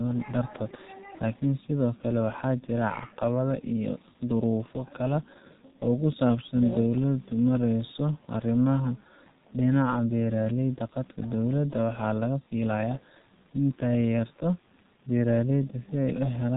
badan dartood, laakiin sidoo kale waxaa jira caqabado iyo duruufo kale oo ku saabsan sida ay dowladdu u maareyso arrimahan. Dhinaca beeralayda qaadka, dowladda waxaa laga filayaa inay taageerto beeralayda si ay u helaan